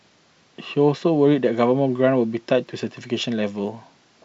he also worried that government grants will be tied to certification levels